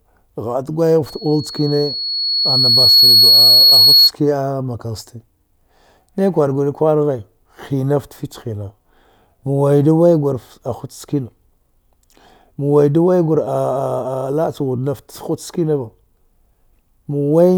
gha’at gwayav gha fta oui chkane ana bastar du’a a hut ski a makans ste ne kwar guri kwai ghi hina fta fich hina waidu waigur aft hut skina ma waidu wai gure la’a cha wudnafta hub skina ma waini